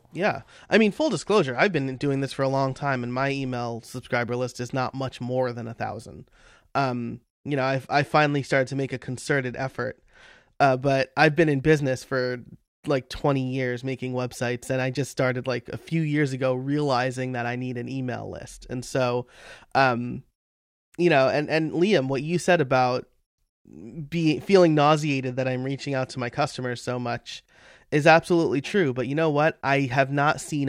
Yeah. I mean, full disclosure, I've been doing this for a long time, and my email subscriber list is not much more than a thousand. Um, you know, I've, I finally started to make a concerted effort, uh, but I've been in business for like 20 years making websites and i just started like a few years ago realizing that i need an email list and so um you know and and liam what you said about be feeling nauseated that I'm reaching out to my customers so much is absolutely true. But you know what? I have not seen